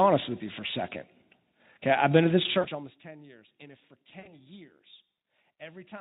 honest with you for a second. Okay, I've been at this church almost 10 years, and if for 10 years, every time